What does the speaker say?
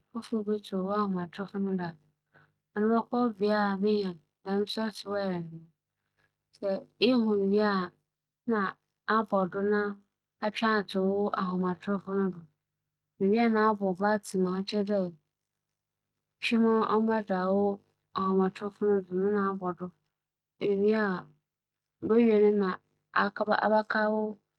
bi ato wo "phone" do na epɛ dɛ eyɛ ma ͻka wo "phone" no do na itum dze dzi wo dwuma a, ma ebɛyɛ nye dɛ, ebͻbͻ dza ͻwͻ nkyɛn a ͻka kyerɛ wo dɛ ͻbɛma adze adze no aka wo "phone" no do na atweͻn ma nara ankasa akͻ a anko, owie